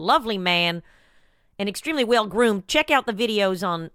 lovely man! And extremely well groomed. Check out the videos on